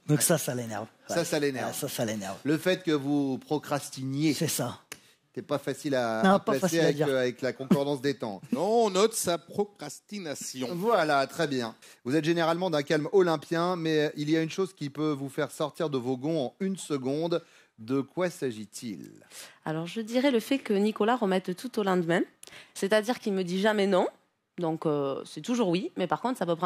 Donc ça ça l'énerve. Ça ça l'énerve. ça ça l'énerve. Le fait que vous procrastiniez. C'est ça t'es pas facile à, placer euh, avec, la concordance des temps. Non, on note sa procrastination. Voilà, très bien. Vous êtes généralement d'un calme olympien, mais il y a une chose qui peut vous faire sortir de vos gonds en une seconde. De quoi s'agit-il Alors, je dirais le fait que Nicolas remette tout au lendemain. C'est-à-dire qu'il me dit jamais non. Donc, euh, c'est toujours oui. Mais par contre, ça peut prendre